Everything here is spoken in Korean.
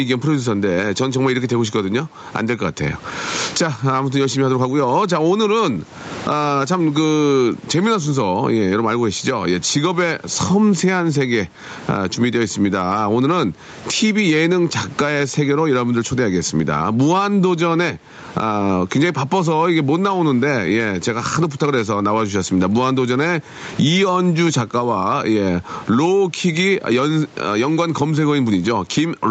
겸 프로듀서인데 전 정말 이렇게 되고 싶거든요. 안 될 것 같아요. 자, 아무튼 열심히 하도록 하고요. 자, 오늘은 아, 참, 그, 재미난 순서, 예, 여러분 알고 계시죠? 예, 직업의 섬세한 세계, 아, 준비되어 있습니다. 오늘은 TV 예능 작가의 세계로 여러분들 초대하겠습니다. 무한도전의 아, 굉장히 바빠서 이게 못 나오는데, 예, 제가 하도 부탁을 해서 나와주셨습니다. 무한도전의 이연주 작가와, 예, 로킥이 연, 어, 연관 검색어인 분이죠.